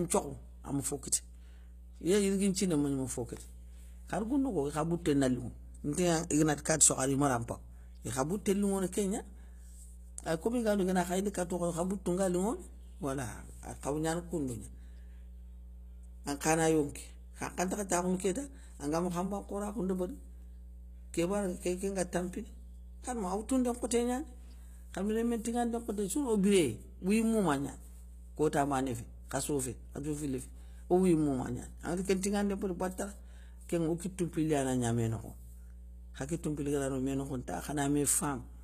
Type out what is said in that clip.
nthiokho, ama fo kita. Yé yirigui nthiné ma linŋo ma fo kita, khar goundounko ikha bouté na linŋo, ntiniya iganati kati sokho ari mara mpaga, ikha bouté linŋono kén gna. Ay komi igadou igana khayindi katokha okha boutou nga linŋono. wala ankhaw gnana koundou gna. Ankhana yonké, ankha ntakha takhounou kéta, anga makhanba nkhorakhoundébérini, ké bané kéké nga tampini, hadama a woutoundé nkhoté gnani, khadamerémé tinŋandé nkhoté sourtou o biréyé, wouyi mouma gnani, kota bané fé, khasso fé, khassou fili fé, o wouyi mouma gnani, anŋa tou kén ntinŋandé mpéti batara, kénŋe o kitou mpili ya na gna mé nokho, kha kitou mpili gana ro mé nokho nta khana mé famou,